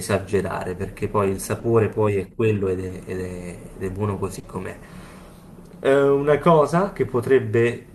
esagerare perché poi il sapore poi è quello ed è, ed è- ed è buono così com'è. Eh, una cosa che potrebbe